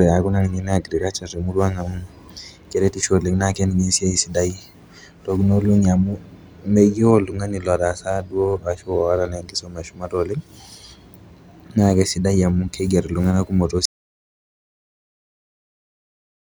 aaku naa agriculture te murruang' amu keretisho oleng naa kee ninye esiai sidai amu meyeu oltungani lotaasa duo ashu loota enkisuma e shumata oleng, naa kesidai amuu keiger ltungana kumok to